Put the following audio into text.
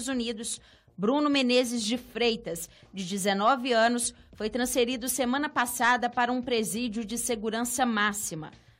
Unidos, Bruno Menezes de Freitas, de 19 anos, foi transferido semana passada para um presídio de segurança máxima.